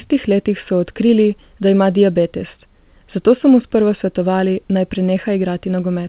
letih so odkrili, da ima diabetes, zato so mu sprva svetovali, naj preneha igrati nogomet.